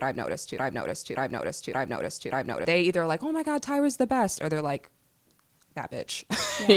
I've noticed too. they either like, "Oh my God, Tyra's the best," or they're like, "That bitch," yeah.